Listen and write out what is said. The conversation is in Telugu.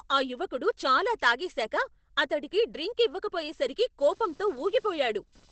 ఆ యువకుడు చాలా తాగేసాక, అతడికి డ్రింక్ ఇవ్వకపోయేసరికి కోపంతో ఊగిపోయాడు.